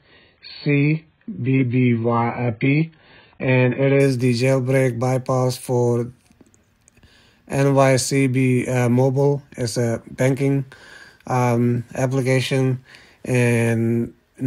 and it is the jailbreak bypass for NYCB uh, Mobile. It's a banking um, application, and